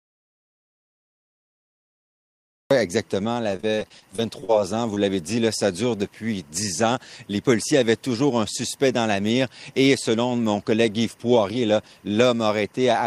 l'arrestation exactement. Elle avait 23 ans. Vous l'avez dit, ça dure depuis 10 ans. Les policiers avaient toujours un suspect dans la mire. Et selon mon collègue Yves Poirier, l'homme aurait été